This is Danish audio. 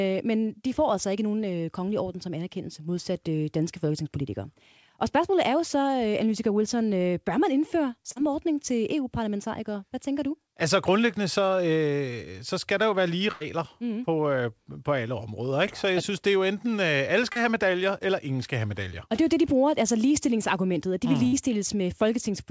øh, men de får altså ikke nogen øh, kongelig orden som anerkendelse, modsat øh, danske folketingspolitikere. Og spørgsmålet er jo så, øh, analytiker Wilson, øh, bør man indføre samme ordning til EU-parlamentarikere? Hvad tænker du? Altså grundlæggende, så, øh, så skal der jo være lige regler mm. på, øh, på alle områder. ikke? Så jeg synes, det er jo enten øh, alle skal have medaljer, eller ingen skal have medaljer. Og det er jo det, de bruger, altså ligestillingsargumentet, at de mm. vil mhm. ligestilles med folketingspolitikere.